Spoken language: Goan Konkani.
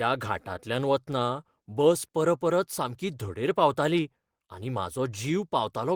त्या घाटांतल्यान वतना बस परपरत सामकी धडेर पावताली, आनी म्हाजो जीव पावतालो